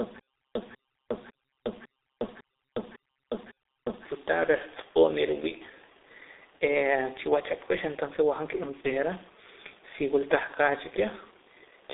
disfrutar tz'oo' niriwii' chiwach ak'ux entonces wajaam ke onteera si wul tah kaach keh